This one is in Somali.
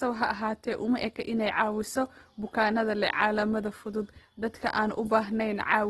ha ahaatee, uma eka inay caawiso bukaanada leh calaamado fudud - dadka aan u baahnayn